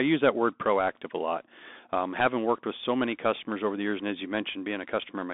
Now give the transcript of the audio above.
use that word proactive a lot. Um, having worked with so many customers over the years, and as you mentioned, being a customer